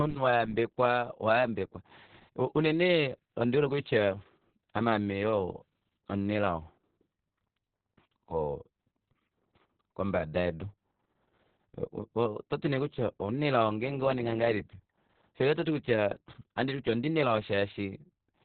omunhu wayambekwa owayambekwa unene ondihole kutya ame aame yoo omunelao kombada yedu ototi nee kutya omunelao ngenge waninga ngahelipi ohanditi ondimunelo shaashi